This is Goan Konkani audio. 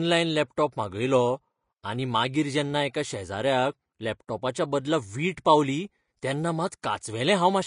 ऑनलायन लॅपटॉप मागयलो आनी मागीर जेन्ना एका शेजाऱ्याक लॅपटॉपाच्या बदला वीट पावली तेन्ना मात कांचवेलें हांव